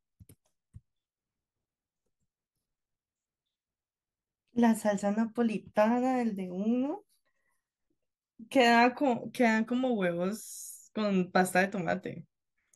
la salsa napolitana, el de uno, queda co- quedan como huevos con pasta de tomate.